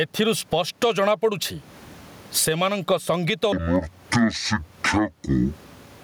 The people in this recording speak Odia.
ଏଥିରୁ ସ୍ପଷ୍ଟ ଜଣାପଡ଼ୁଛି, ସେମାନଙ୍କ ସଙ୍ଗୀତ ଓ ନୃତ୍ୟ ଶିକ୍ଷାକୁ